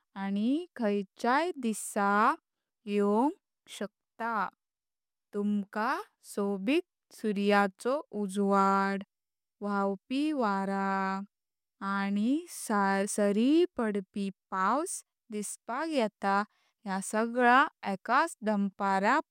आनी खायच्या दिसा येवक शकता। तुमका सोबीत सूर्याचो उजवाड, व्हावपी वार आनी सरी पडपी पावस दिसपाक येता ह्या सगला एकाच दानपर